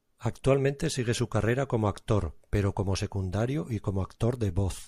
Actualmente sigue su carrera como actor, pero como secundario y como actor de voz.